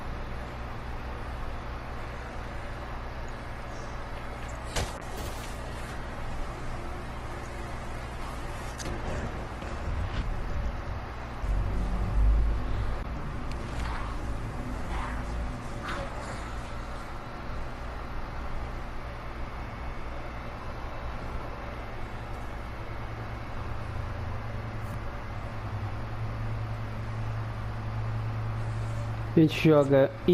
A gente joga